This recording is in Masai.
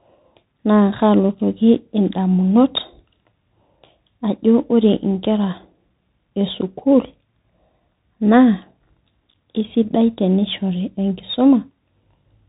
na kalotoki ndamunot ajo ore nkera esukul na esidai tenishori enkisuma